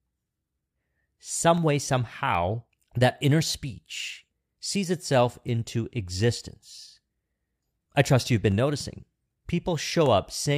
Some way, somehow, that inner speech sees itself into existence. I trust you've been noticing. People show up saying